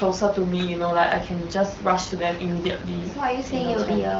closer to me you know like I can just rush to them immediately in no time